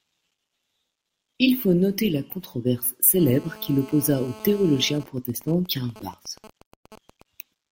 Il faut noter la controverse célèbre qui l'opposa au théologien protestant Karl Barth.